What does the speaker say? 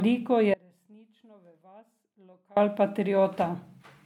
Koliko je lokalpatriota?